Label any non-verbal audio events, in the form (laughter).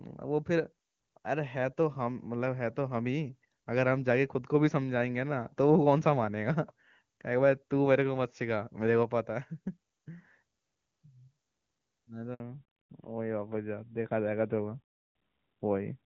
हम्म, वो फिर अरे है तो हम मतलब है तो हम ही अगर हम जाके खुद को भी समझाएंगे ना तो वो कौन सा मानेगा (laughs) कहेगा भाई तू मेरे को मत सिखा मेरे को पता है (laughs) मैं तो वही वापस जा देखा जाएगा जो होगा वही